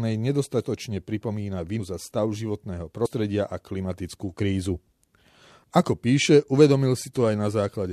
nedostatočne pripomína vinu za stav životného prostredia a klimatickú krízu. Ako píše, uvedomil si to aj na základe